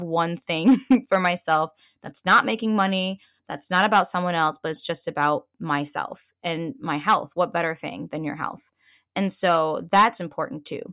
one thing for myself that's not making money, that's not about someone else, but it's just about myself and my health. What better thing than your health? And so that's important too.